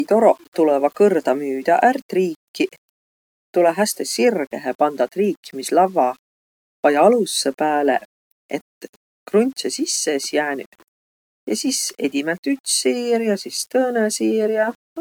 Püksitoroq tulõvaq kõrdamüüdä ärq triikiq. Tulõ häste sirgehe pandaq triikmislavva vai alussõ pääle, et kruntsõ sisse es jäänüq. Ja sis edimält üts siir ja sis tõõnõ siir ja.